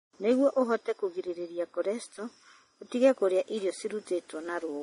Nĩguo ũhote kũgirĩrĩria cholesterol, ũtige kũrĩa irio iria ciarutĩtwo na rũũa.